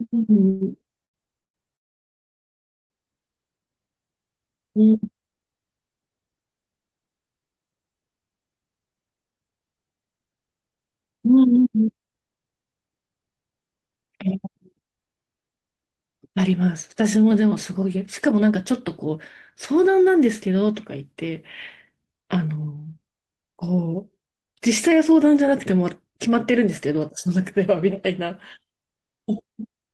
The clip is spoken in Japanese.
んうんうんうんうんうんあります。私もでもすごい、しかもなんかちょっとこう、相談なんですけど、とか言って、あの、こう、実際は相談じゃなくても決まってるんですけど、私の中では、みたいな。